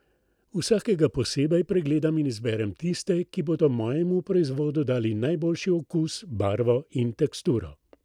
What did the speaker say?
Vsakega posebej pregledam in izberem tiste, ki bodo mojemu proizvodu dali najboljši okus, barvo in teksturo.